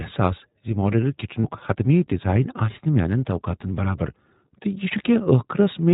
احساس زِ ماڈیولر کچنُک حطمی ڈیزائن آسہِ نہٕ میانین توقعاتن برابر ، تہٕ یہِ چُھ كینہہ ٲخرس